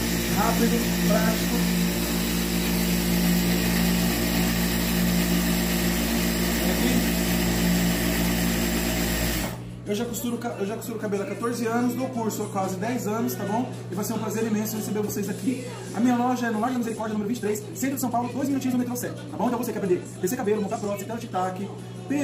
rápido, prático, Eu já costuro, eu já costuro cabelo há 14 anos, dou curso há quase 10 anos, tá bom? E vai ser um prazer imenso receber vocês aqui. A minha loja é no Largo da Misericórdia, número 23, centro de São Paulo, dois minutinhos do metrô 7, tá bom? Então você quer aprender tecer cabelo, montar prótese, tela tic-tac,